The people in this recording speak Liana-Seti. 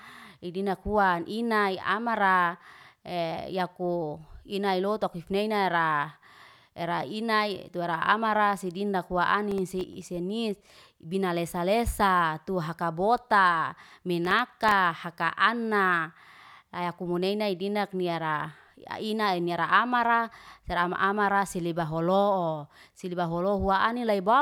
idinak hua. Inai, amara ee yaku inai loto kifneini ra. Era inai tua ara amara sidinak hua anis se i seni bina lesa lesa. Tua haka bota, minaka haka ana. Ayaku muneina indik iyanara. Ina ni ara amara sera amara selibaholo. Silibaholo hua anin la